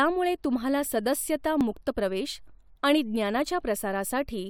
यामुळे तुम्हाला सदस्यता मुक्त प्रवेश आणि ज्ञानाच्या प्रसारासाठी